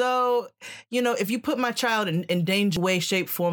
So, you know, if you put my child in, in danger way, shape, form,